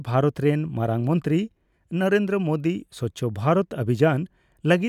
ᱵᱷᱟᱨᱚᱛ ᱨᱮᱱ ᱢᱟᱨᱟᱝ ᱢᱚᱱᱛᱨᱤ ᱱᱚᱨᱮᱱᱫᱨᱚ ᱢᱳᱫᱤ ᱥᱚᱪᱷᱚ ᱵᱷᱟᱨᱚᱛ ᱚᱵᱷᱤᱡᱟᱱ ᱞᱟᱹᱜᱤᱫ